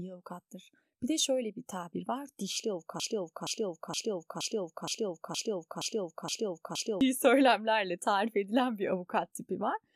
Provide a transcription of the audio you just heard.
iyi avukattır. Bir de şöyle bir tabir var, dişli avukat. vahşi söylemlerle tarif edilen bir avukat tipi var.